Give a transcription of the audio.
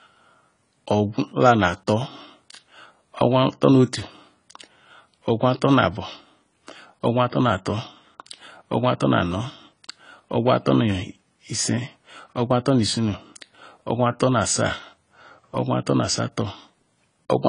ogulara nu ato ogwu ato nu otu ogwu ato nu abo ogwu ato nu ato ogwu ato nu ano ogwu ato nu isie ogwu ato nu islenu ogwu ato nu asa ogwu ato nu asato ogwu